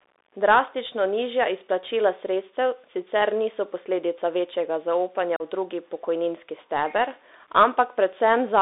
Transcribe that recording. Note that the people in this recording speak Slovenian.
Drastično nižja izplačila sredstev sicer niso posledica večjega zaupanja v drugi pokojninski steber, ampak predvsem